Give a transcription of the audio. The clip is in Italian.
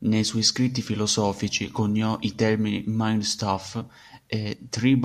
Nei suoi scritti filosofici coniò i termini "mind-stuff" e "tribal